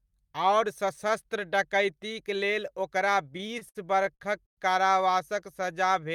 आओर सशस्त्र डकैतीक लेल ओकरा बीस बरखक कारावासक सजा